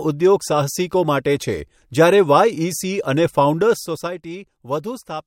ઉદ્યોગસાહસિકો માટે છે જ્યારે વાઈઇસી અને ફાઉન્ડર્સ સોસાયટી વધુ સ્થાપિત